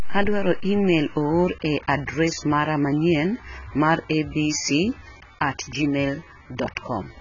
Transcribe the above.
Adwaro imel oor e adres mara manyien mar abc@gmailcom